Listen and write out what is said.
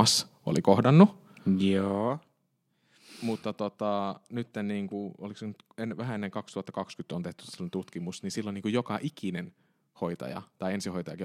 oli kohdannut. Joo. Mutta tota, nyt niin kuin, oliko se nyt en, vähän ennen 2020 on tehty sellainen tutkimus, niin silloin niin kuin joka ikinen hoitaja tai ensihoitajakin